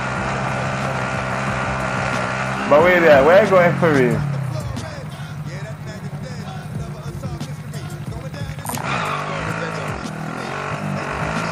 But wait there, we're going for real.